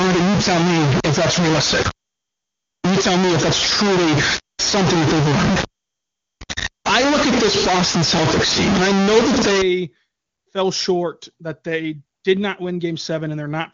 learned, and you tell me if that's realistic. You tell me if that's truly something that they've learned. I look at this Boston Celtics team, and I know that they fell short, that they did not win game seven, and they're not